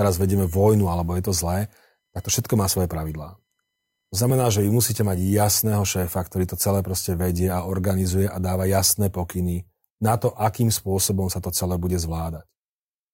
teraz vedieme vojnu, alebo je to zlé, tak to všetko má svoje pravidlá. To znamená, že vy musíte mať jasného šéfa, ktorý to celé proste vedie a organizuje a dáva jasné pokyny na to, akým spôsobom sa to celé bude zvládať.